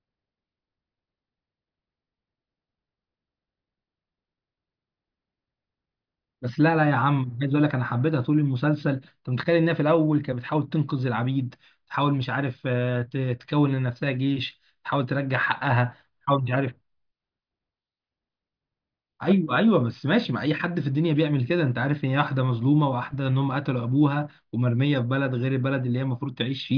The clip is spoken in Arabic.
بس لا لا يا عم عايز اقول لك انا حبيتها طول المسلسل انت متخيل انها في الاول كانت بتحاول تنقذ العبيد تحاول مش عارف آه، ت- تكون لنفسها جيش تحاول ترجع حقها تحاول مش عارف ايوه ايوه بس ماشي ما اي حد في الدنيا بيعمل كده انت عارف ان هي واحده مظلومه واحده ان هم قتلوا ابوها ومرميه في بلد غير البلد اللي هي المفروض تعيش فيه